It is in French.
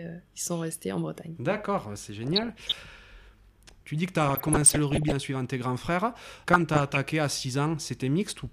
ils sont restés en Bretagne. D'accord, c'est génial. Tu dis que tu as commencé le rugby en suivant tes grands frères. Quand tu as attaqué à 6 ans, c'était mixte ou